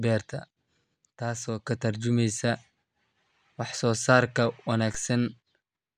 beerta, taasoo ka tarjumaysa wax-soo-saar wanaagsan